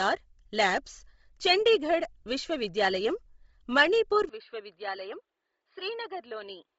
labs, Chandigarh విశ్వవిద్యాలయం, మణిపూర్ విశ్వవిద్యాలయం, శ్రీనగర్లోని